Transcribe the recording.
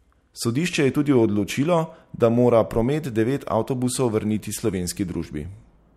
Sodišče je tudi odločilo, da mora Promet devet avtobusov vrniti slovenski družbi.